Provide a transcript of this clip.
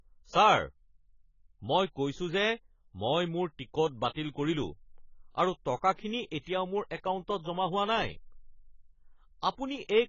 Sir! মই কৈছোঁ যে মই মোৰ টিকট বাতিল কৰিলোঁ আৰু টকাখিনি এতিয়াও মোৰ একাউণ্টত জমা হোৱা নাই। আপুনি এই